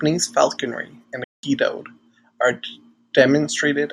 falconry and aikido are demonstrated